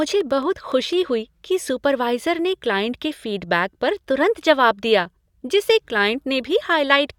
मुझे बहुत खुशी हुई कि सुपरवाइजर ने क्लाइंट के फीडबैक पर तुरंत जवाब दिया, जिसे क्लाइंट ने भी हाइलाइट